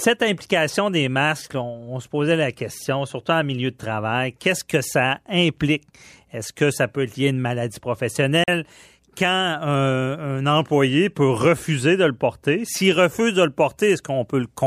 cette implication des masques, on, se posait la question, surtout en milieu de travail, qu'est-ce que ça implique? Est-ce que ça peut être lié à une maladie professionnelle? Quand un employé peut refuser de le porter, s'il refuse de le porter, est-ce qu'on peut le